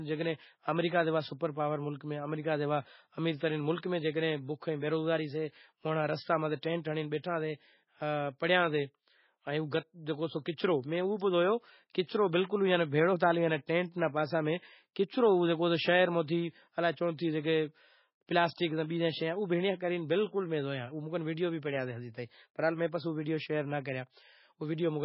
نتھی میں آمریکا میں روڈاں رستاں متھے بھانڑیا کہ مانڑاں بلکل سائیڈاں ماتھے ننہاں ننہیاں جھونپڑیاں ٹھائی تمیں میرپورخاص میں زوشو کہ تماں نے جھونپڑیاں آڑا روڈاں رستاں نی پاساں میں